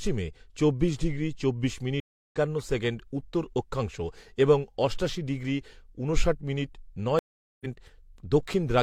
পশ্চিমে, চব্বিশ ডিগ্রি চব্বিশ মিনিট একান্ন সেকেন্ড উত্তর অক্ষাংশ এবং অষ্টাশি ডিগ্রি ঊনষাট মিনিট নয় দক্ষিণ